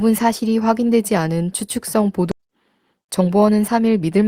사실이 확인되지 않은 추측성 보도들입니다. 정보원은 3일 믿을